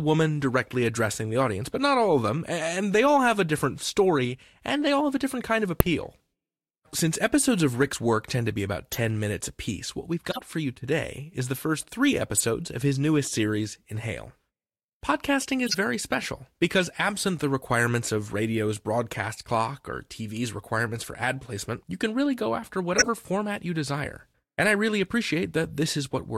woman directly addressing the audience, but not all of them, and they all have a different story, and they all have a different kind of appeal. Since episodes of Rick's work tend to be about 10 minutes apiece, what we've got for you today is the first three episodes of his newest series, Inhale. Podcasting is very special because, absent the requirements of radio's broadcast clock or TV's requirements for ad placement, you can really go after whatever format you desire. And I really appreciate that this is what